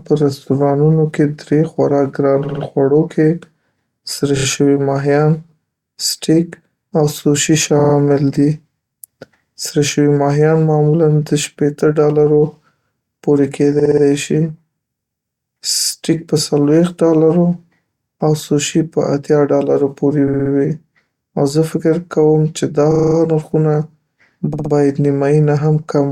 په رستورانتونو کې درې خورا ګران خوړو کې سره شوي ماهیان، اسټیک، او سوشي شامل دي. سره شوي ماهیان معمولاً د شپیته ډالرو پورې کیدای شي، اسټیک په څلویښت ډالرو او سوشي په اتیا ډالرو پوري وي او زه فکر کوم چې دا نرخونه باید نیمای نه هم کم